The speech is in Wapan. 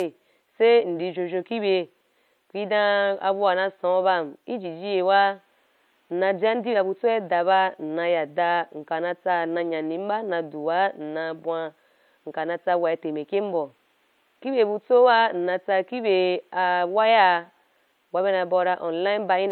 re? Sai nde vyon vyon ki bau, kui dan abuwa na san’u ba ijiji ye wa nna jamdi ba butso idui ba, nka na ya daì, nka natsa nna nyani ba, nna du wa nna bwan, nka natsa bu’a itamaki ba. Ki be butso wa nnatsa ki be awaya, wa’a be na bu’ra online buying